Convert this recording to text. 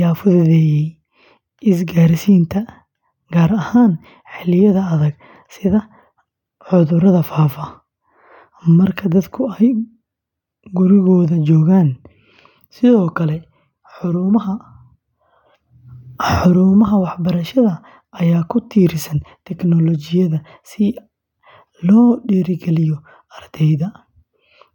fududeeyay isgaarsiinta, gaar ahaan xilliyada adag sida cudurada faafa, marka dadku ay gurigooda joogaan. Sidoo kale, xarumaha waxbarashada ayaa ku tiirsan tiknoolajiyadda si loo dhiirrigeliyo ardayda,